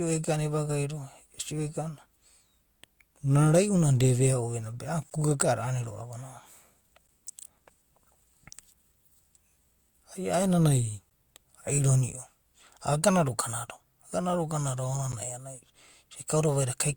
egana evagaido esio agana, na rai’una a’anana da eveau ovinai be a’anana kuku gaga’a de a’ani roa’va ounanai. Ai a’anana eironiu agana do gana do, agana do gana do aonanai is’ai kauda vaida.